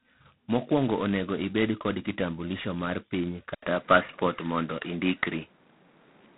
mokuongo onego ibed kod kitambulisho mar piny kata pasport mondo indikri